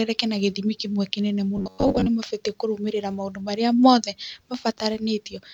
na gĩthimi kĩmwe kĩnene mũno, kwoguo nĩ mabatiĩ kũrũmĩrĩra maũndũ marĩa mothe mabataranĩtio